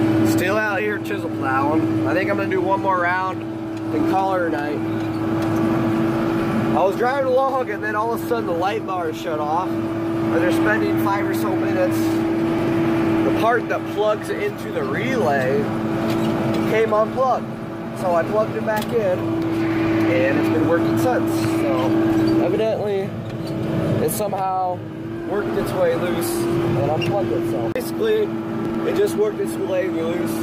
one more round and call her a night. I was driving along and then all of a sudden the light bar shut off. And they're spending five or so minutes, the part that plugs into the relay came unplugged. So I plugged it back in and it's been working since. So evidently it somehow worked its way loose and unplugged itself. Basically, it just worked its way loose